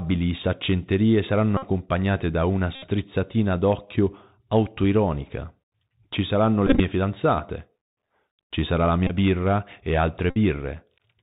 saccenterie saranno accompagnate da una strizzatina d'occhio autoironica. Ci saranno le mie fidanzate, ci sarà la mia birra e altre birre,